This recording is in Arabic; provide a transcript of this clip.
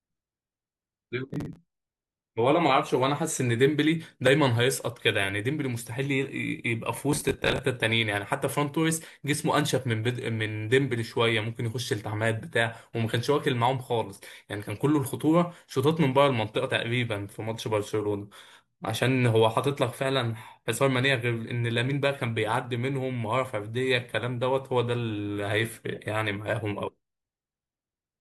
الاحسن هو انا ما اعرفش هو انا حاسس ان ديمبلي دايما هيسقط كده يعني ديمبلي مستحيل ي- يبقى في وسط الثلاثه التانيين يعني حتى فران توريس جسمه انشف من بد... من ديمبلي شويه ممكن يخش التعامات بتاع وما كانش واكل معاهم خالص يعني كان كله الخطوره شوطات من بره المنطقه تقريبا في ماتش برشلونه عشان هو حاطط لك فعلا حصار منيع غير ان لامين بقى كان بيعدي منهم مهاره فرديه الكلام دوت هو ده اللي هيفرق يعني معاهم قوي